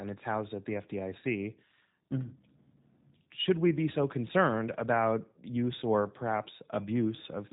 and it's housed at the FDIC, mm-hmm. should we be so concerned about use or perhaps abuse of